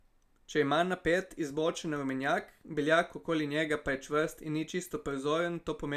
Če ima napet, izbočen rumenjak, beljak okoli njega pa je čvrst in ni čisto prozoren, to